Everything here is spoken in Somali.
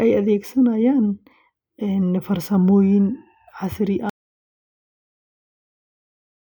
ay adeegsadaan farsamooyin casri ah